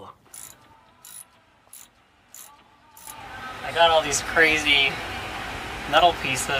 got all these crazy metal pieces